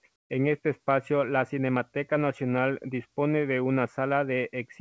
En este espacio la Cinemateca Nacional dispone de una sala de